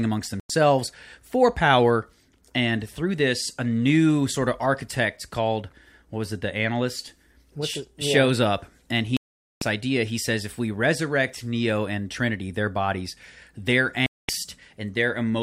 amongst themselves for power. And through this, a new sort of architect called what was it the analyst sh- yeah. shows up and he idea he says if we resurrect neo and trinity their bodies their angst and their